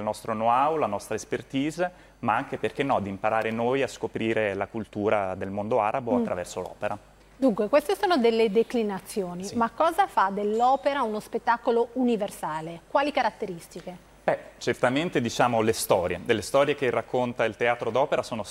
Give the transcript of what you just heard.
nostro know-how, la nostra expertise, ma anche, perché no, di imparare noi a scoprire la cultura del mondo arabo mm. attraverso l'opera. Dunque, queste sono delle declinazioni, sì. ma cosa fa dell'opera uno spettacolo universale? Quali caratteristiche? Beh, certamente diciamo le storie. delle storie che racconta il teatro d'opera sono